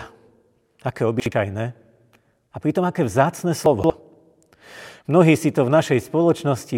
Aké obyčajné a pritom aké vzácne slovo. Mnohí si to v našej spoločnosti,